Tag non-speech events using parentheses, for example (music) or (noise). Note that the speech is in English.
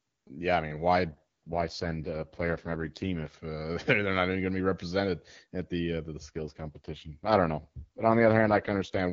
Yeah, I mean, why why send a player from every team if uh, (laughs) they're not even going to be represented at the, uh, the, the skills competition? I don't know, but on the other hand, I can understand